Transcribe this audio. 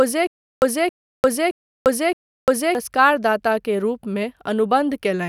ओजे पुरस्कार दाता के रूपमे अनुबन्ध कयलनि।